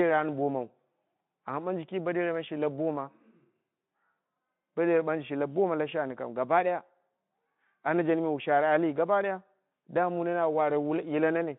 dera an bomau amma ɓanje kime bo derai ma shi lau boma. Bo derai shi lau boma la shani gabadaya. Ana jan wu share ali gabadaya. Damun mu nene a ware yila nene.